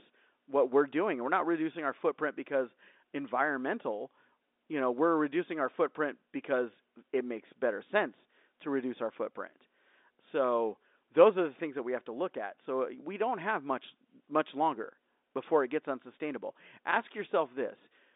what we're doing. We're not reducing our footprint because environmental, you know, we're reducing our footprint because it makes better sense to reduce our footprint. So those are the things that we have to look at. So uh, we don't have much much longer before it gets unsustainable. Ask yourself this.